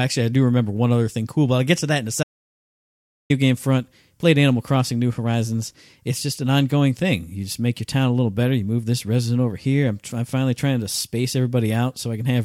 actually, I do remember one other thing cool, but I'll get to that in a second. video game front, played Animal Crossing New Horizons, it's just an ongoing thing. You just make your town a little better. You move this resident over here. I'm, tr- I'm finally trying to space everybody out so I can have